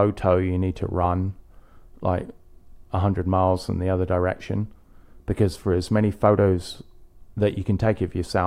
photo, you need to run like 100 miles in the other direction because for as many photos that you can take of yourself,